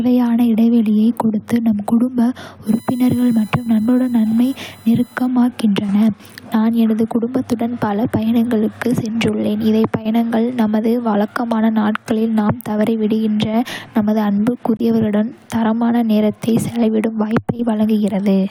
தேவையான இடைவெளியைக் கொடுத்து, நம் குடும்ப உறுப்பினர்கள் மற்றும் நண்பர்களுடன் நம்மை நெருக்கமாக்குகின்றன. நான் எனது குடும்பத்துடன் பல பயணங்களுக்கு சென்றுள்ளேன். இந்தப் பயணங்கள், நமது வழக்கமான நாட்களில் நாம் தவறவிடுகின்ற நமது அன்புக்குரியவர்களுடன் தரமான நேரத்தைச் செலவிடும் வாய்ப்பை வழங்குகிறது.